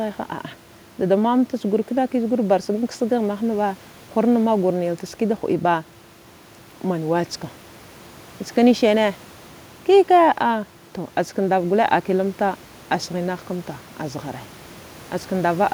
ha aya dadamaə mtachghur kna kizgur barsagan ksagagh nahnaba kwarna magwarnilta skida huəiba wanwe ska njkinisene kika a to askandav gole a akilamta asghi nahkamta azghare askandava